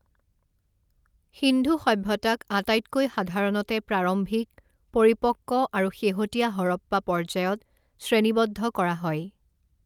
সিন্ধু সভ্যতাক আটাইতকৈ সাধাৰণতে প্ৰাৰম্ভিক, পৰিপক্ব আৰু শেহতীয়া হৰপ্পা পৰ্যায়ত শ্ৰেণীবদ্ধ কৰা হয়।